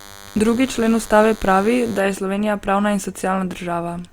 Drugi člen ustave pravi, da je Slovenija pravna in socialna država.